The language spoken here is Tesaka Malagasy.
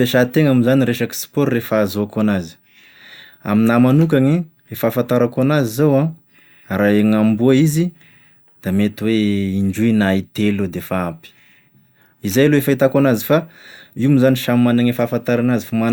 Fampiasan-tena moa zany resaka sport re fahazaoko an'azy, amin'ahy manokany ny fahafanatarako an'azy zao an ragne gn'amboa izy da mety ho indroy na intelo eo defa ampy, izay aloha i fahitako an'azy fa io mo zany samy managny fahafantarany an'azy fa amin'ny